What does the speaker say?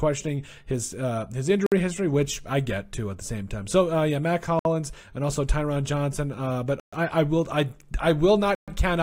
questioning his uh, his injury history, which I get too at the same time. So uh, yeah, Mack Hollins and also Tyron Johnson. Uh, but I, I will I I will not count